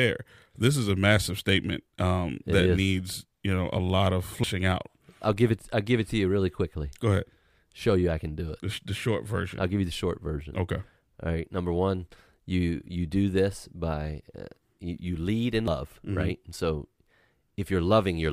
there. This is a massive statement um, that is. needs, you know, a lot of fleshing out. I'll give it I'll give it to you really quickly. Go ahead. Show you I can do it. The, sh- the short version. I'll give you the short version. Okay. All right. Number 1, you you do this by uh, you, you, lead in love, mm-hmm. right? So if you're loving, you're